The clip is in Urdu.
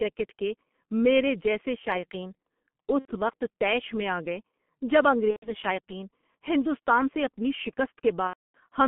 کرکٹ کے میرے جیسے شائقین اس وقت طیش میں آ گئے جب انگریز شائقین ہندوستان سے اپنی شکست کے بعد